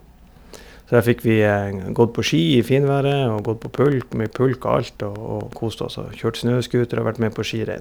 Så der fikk vi gått på ski i finværet og gått på pulk med pulk og alt og og kost oss og kjørt snøskuter og vært med på skirenn.